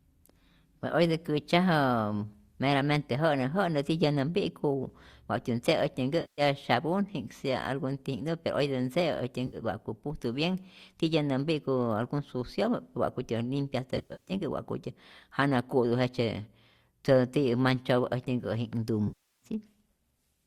Je oyeta't kä'tzyajää meramente jä'nä jänä, tityä nä mpi'ku wa'tyä ntze'a äjtyä nkä', sea syapunji'k sea algun tiji'k'nhktumä, pe oyetä ntzeä äjtyä nkä', wa'ku pujtu bien tityä nä m'pi'ku algun suciopä wa'kutyä limpiatzäj äjtyä nhkä', wa'kutyä jana ku'tu jejtzye sgun tiyä jejtzye manchadopä äjtyä nkä'jinhtumä, ansi.